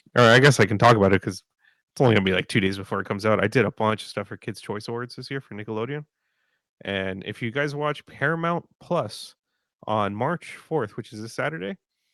or I guess I can talk about it because it's only gonna be like two days before it comes out. I did a bunch of stuff for Kids Choice Awards this year for Nickelodeon. And if you guys watch Paramount Plus on March 4th, which is this Saturday,